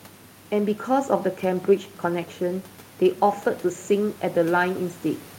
and because of the Cambridge connection they offered to sing at the lying in state